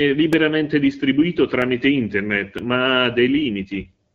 liberamente distribuito tramite internet ma ha dei limiti.